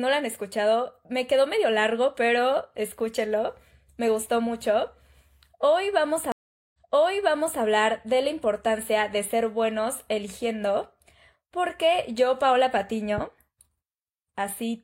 no lo han escuchado, me quedó medio largo, pero escúchenlo. Me gustó mucho. Hoy vamos a hablar de la importancia de ser buenos eligiendo, porque yo, Paola Patiño, así